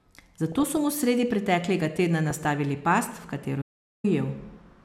Zato so mu sredi preteklega tedna nastavili past, v katero ujel.